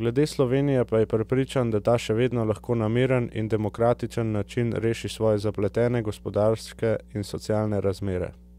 Glede Slovenije pa je prepričan, da ta še vedno lahko na miren in demokratičen način reši svoje zapletene gospodarske in socialne razmere.